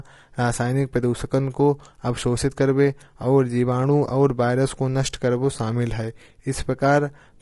रासायनिक प्रदूषण को अवशोषित करना। और जीवाणु और वायरस को नष्ट करना भी शामिल है। इस प्रकार